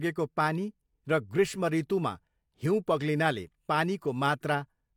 बगेको पानी र ग्रीष्म ऋतुमा हिउँ पग्लिनाले पानीको मात्रा